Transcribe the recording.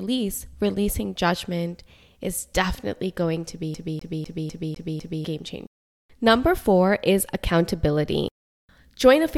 release, releasing judgment is definitely going to be game changer. Number four is accountability. Join a